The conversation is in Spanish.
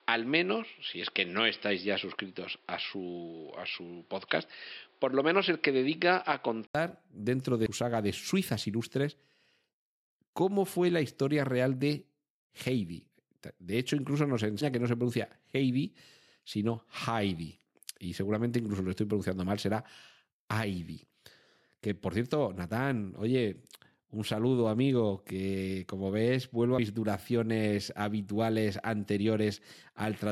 al menos, si es que no estáis ya suscritos a su, a su podcast, por lo menos el que dedica a contar dentro de su saga de Suizas Ilustres cómo fue la historia real de Heidi. De hecho, incluso nos enseña que no se pronuncia Heidi, sino Heidi. Y seguramente incluso lo estoy pronunciando mal, será Heidi. Que por cierto, Natán, oye, un saludo, amigo, que como ves, vuelvo mis duraciones habituales anteriores al